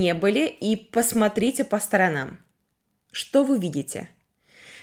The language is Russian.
ни были, и посмотрите по сторонам. Что вы видите?